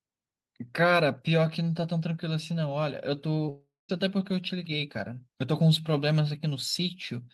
Cara, pior que não tá tão tranquilo assim, não. Olha, eu tô. até porque eu te liguei, cara. Eu tô com uns problemas aqui no sítio